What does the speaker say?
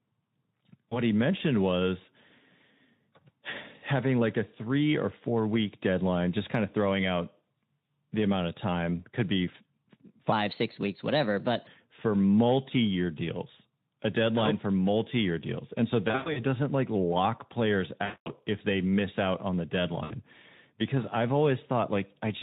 what he mentioned was having like a three or four week deadline, just kind of throwing out the amount of time, could be f- five, six weeks, whatever, but for multi year deals, a deadline oh. for multi year deals. And so that way it doesn't like lock players out if they miss out on the deadline because I've always thought like I